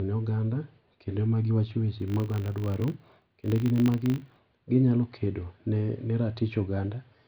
oganda, kendo ema gi wacho weche ma oganda dwaro. Kendo gin ema gi gi nyalo kedo ne ne ratich oganda